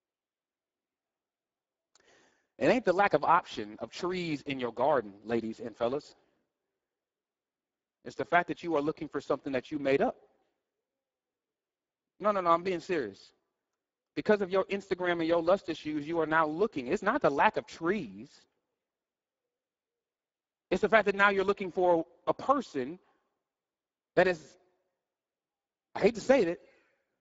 It ain't the lack of option of trees in your garden, ladies and fellas. It's the fact that you are looking for something that you made up. No, no, no, I'm being serious. Because of your Instagram and your lust issues, you are now looking. It's not the lack of trees, it's the fact that now you're looking for a person that is, I hate to say it,